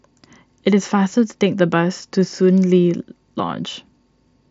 it is faster to take the bus to Soon Lee Lodge